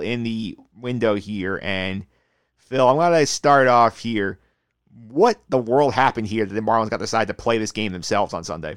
in the window here. And Phil, I'm gonna start off here. What the world happened here that the Marlins got to decide to play this game themselves on Sunday?